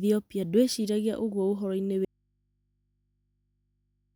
Ethiopia ndwĩciragia ũguo ũhoro-inĩ